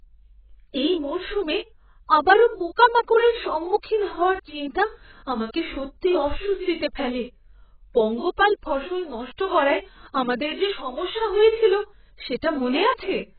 এই মরশুমে আবারও পোকামাকড়ের সম্মুখীন হওয়ার চিন্তা আমাকে সত্যিই অস্বস্তিতে ফেলে। পঙ্গপাল ফসল নষ্ট করায় আমাদের যে সমস্যা হয়েছিল সেটা মনে আছে?